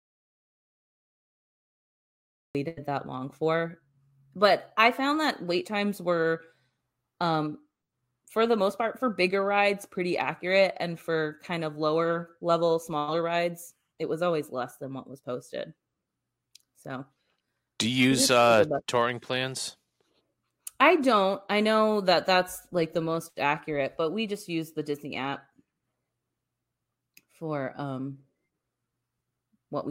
lines waited that long for. But I found that wait times were, um, for the most part, for bigger rides, pretty accurate. And for kind of lower level, smaller rides, it was always less than what was posted. So do you use uh, touring plans? I don't. I know that that's like the most accurate, but we just use the Disney app for um what